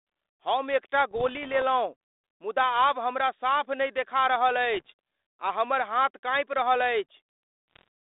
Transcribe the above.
हम एकटा गोली लेलहुँ मुदा आब हमरा साफ नहि देखा रहल अछि आ हमर हाथ काँपि रहल अछि।